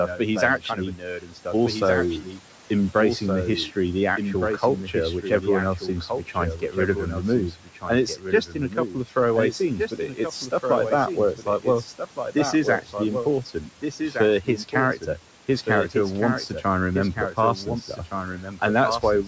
know, playing kind of a nerd and stuff, but he's actually also embracing the history, the actual culture, which everyone else seems to be trying to get rid of and remove. And it's just in a couple of throwaway scenes, but it, it's stuff like that where it's like, well, this is actually important for his character. His character wants to try and remember the past and stuff. And that's why